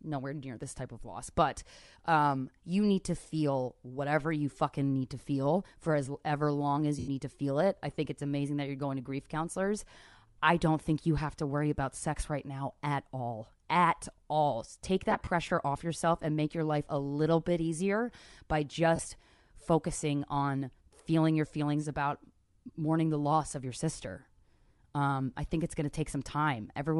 nowhere near this type of loss. But um, you need to feel whatever you fucking need to feel for as ever long as need to feel it. I think it's amazing that you're going to grief counselors. I don't think you have to worry about sex right now at all. At all. Take that pressure off yourself and make your life a little bit easier by just focusing on feeling your feelings about mourning the loss of your sister. Um, I think it's going to take some time. Everyone's